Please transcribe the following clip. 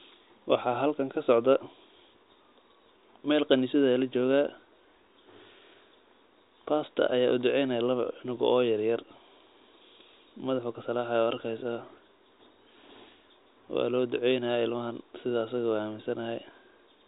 Waxaa halkan kasocdaa, meel khaniisad ah ayaa lajooga, pastor ayaa uduceynaaya laba cunug oo yaryar, madaxa ayuu kasalaaxaya waa arkeysa, waa loo duceynaaya ilmahan sida asaga uu aminsan yahay,